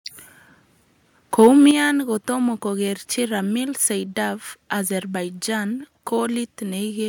Koumian kotomo kokerchi Ramil Seydaev Azerbaijan kolit neigeree